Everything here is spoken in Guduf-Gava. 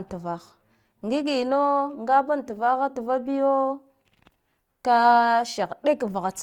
tvaha ngiyina ngaba tvahatva biyo ka shaɓek vaha